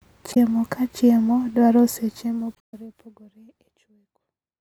Chiemo ka chiemo dwaro seche mopogoreopogore e chweko